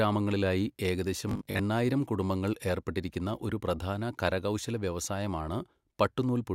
ഗ്രാമങ്ങളിലായി ഏകദേശം എണ്ണായിരം കുടുംബങ്ങൾ ഏർപ്പെട്ടിരിക്കുന്ന ഒരു പ്രധാന കരകൗശല വ്യവസായമാണ് പട്ടുനൂൽപ്പുഴു